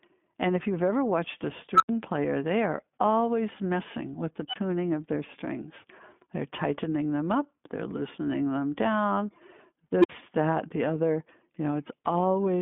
And if you've ever watched a string player, they are always messing with the tuning of their strings. They're tightening them up, they're loosening them down, this, that, the other. You know, it's always